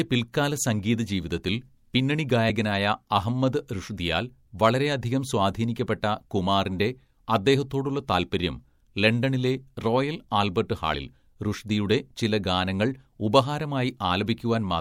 പിൽക്കാല സംഗീത ജീവിതത്തിൽ പിന്നണി ഗായകനായ അഹമ്മദ് റുഷ്ദിയാൽ വളരെയധികം സ്വാധീനിക്കപ്പെട്ട കുമാറിൻ്റെ അദ്ദേഹത്തോടുള്ള താൽപര്യം, ലണ്ടനിലെ റോയൽ ആൽബർട്ട് ഹാളിൽ റുഷ്ദിയുടെ ചില ഗാനങ്ങൾ ഉപഹാരമായി ആലപിക്കുവാൻ